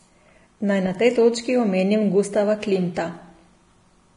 Naj na tej točki omenim Gustava Klimta.